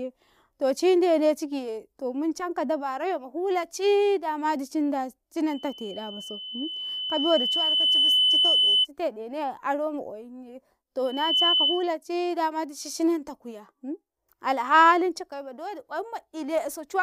to cin dene cikiye to mun can ka daba rayo ma hulaci dama dicin daci nanta teɗa basau kabo wodi ciwalika bis ci teɗo ci teɗeneka aro ma qwayinye to na caka hulaci dama dici ci nanta kuya alhalin cika ka'ibai dowodi, qwayim ma'ile esu